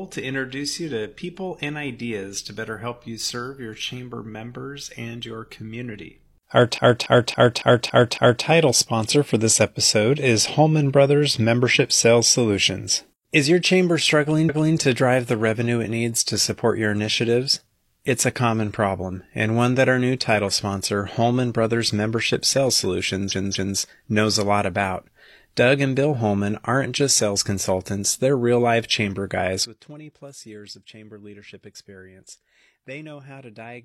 to introduce you to people and ideas to better help you serve your chamber members and your community. Our title sponsor for this episode is Holman Brothers Membership Sales Solutions. Is your chamber struggling to drive the revenue it needs to support your initiatives? It's a common problem, and one that our new title sponsor, Holman Brothers Membership Sales Solutions, knows a lot about. Doug and Bill Holman aren't just sales consultants, they're real life chamber guys with 20 plus years of chamber leadership experience. They know how to